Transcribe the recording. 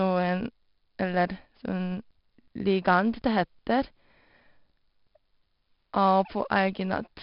noen eller sånn ligant, det heter, på alginat.